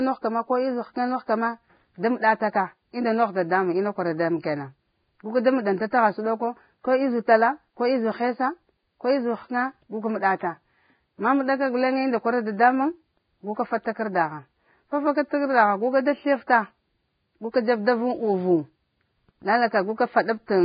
nogh ka ma, ko izubu həkəne nogh ka ma, da m'ɗataka inda nogh dadamuŋ, ina kwara dadamuŋ kena. Guke da m'ɗaŋ ta ta gha səɗoko, ko izubu tala, ko izubu hesa, ko izubu həkəna guka m'd'ata, mamɗa ka guleŋe unda kwara dadamuŋ guka fa takardaha, fafaka takardaha guka da siəyafta guka dzeb da vuŋ uvu lalaka guka faɗab